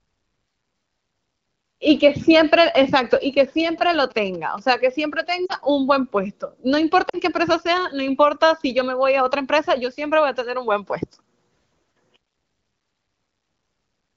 Y que siempre, exacto, y que siempre lo tenga, o sea, que siempre tenga un buen puesto. No importa en qué empresa sea, no importa si yo me voy a otra empresa, yo siempre voy a tener un buen puesto.